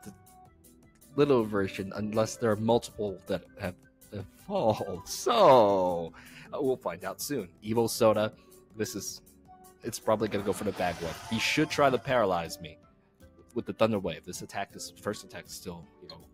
the little version, unless there are multiple that have evolved. So, uh, we'll find out soon. Evil Soda, this is... It's probably gonna go for the back one. He should try to paralyze me with the Thunder Wave. This attack, this first attack is still, you know,